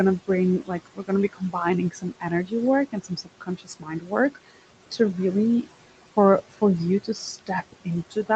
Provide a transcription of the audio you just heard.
to bring, like, we're going to be combining some energy work and some subconscious mind work to really for for you to step into